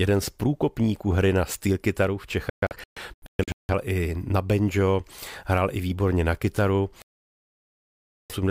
jeden z průkopníků hry na steel kytaru v Čechách. Miloš hrál i na banjo, hrál i výborně na kytaru.